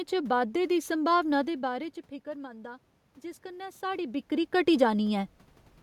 च बाद्धे दी संभावना दे बारे च फिकरमंद आं जिस कन्नै साढ़ी बिक्करी घटी जानी ऐ।